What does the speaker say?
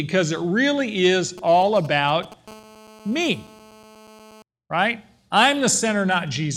because it really is all about me, right? I'm the center, not